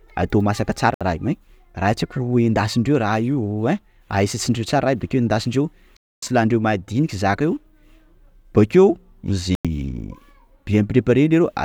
Atao masaka tsara raha io ein! _x000D_ Raha io tsy haiko endasindreo raha io, ein! _x000D_ Ahisatrandreo tsara raha io, bakeo endasindreo, silatsilahindreo madinika zaka io; bakeo ze bien préparé leroa